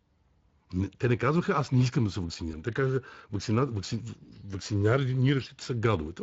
Не, те не казваха, аз не искам да се вакцинирам. Те казаха, вакцина, вакци, вакциниращите са гадове. Това